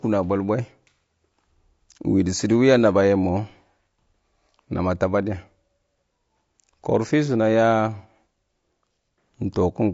kʊn a bwɛbwɛ ɪng wɪ dɪ shɪdɔ wɪ a naba yɛ mɔ, na ma tabʊdɔ. Kɔrfɪ shʊ na ya ɪng tɔkɪn